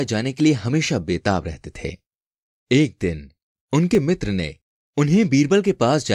जाने के लिए हमेशा बेताब रहते थे एक दिन उनके मित्र ने उन्हें बीरबल के पास